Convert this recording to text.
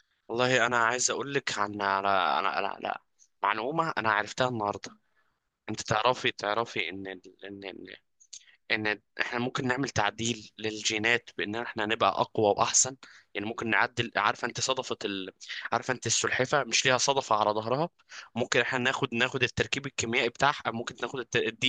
والله انا عايز اقول لك عن على على على على معلومه انا عرفتها النهارده انت تعرفي تعرفي ان ال- ان ان ان احنا ممكن نعمل تعديل للجينات بان احنا نبقى اقوى واحسن يعني ممكن نعدل عارفه انت صدفه ال... عارفه انت السلحفه مش ليها صدفه على ظهرها ممكن احنا ناخد ناخد التركيب الكيميائي بتاعها ممكن ناخد الدي